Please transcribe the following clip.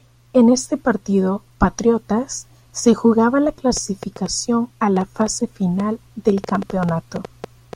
En este partido Patriotas se jugaba la clasificación a la fase final del campeonato.